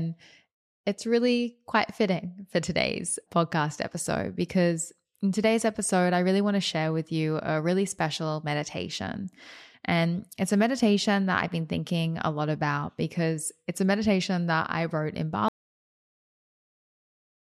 it's really quite fitting for today's podcast episode because in today's episode, I really want to share with you a really special meditation. And it's a meditation that I've been thinking a lot about because it's a meditation that I wrote in Bali.